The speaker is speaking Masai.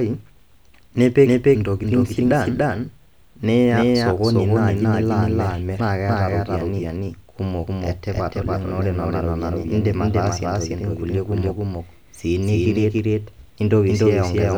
nipik ntokitin sidan niya sokoni naaji nilo amir naake eeta ropiani kumok e tipat oleng' naa ore nena ropiani iindim ataasie ntokitin kuliek kumok sii nikiret nintoki sii